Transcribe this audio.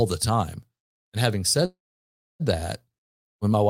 the time. And having said that, when my